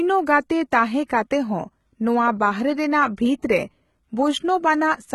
ᱜᱟᱛᱮ ᱛᱟᱸᱦᱮ ᱠᱟᱛᱮᱦᱚᱸ, ᱱᱚᱣᱟ ᱵᱟᱨᱦᱮ ᱨᱮᱱᱟᱜ ᱵᱷᱤᱛ ᱨᱮ ᱵᱚᱸᱭᱥᱱᱚᱵᱽ ᱟᱱᱟᱜ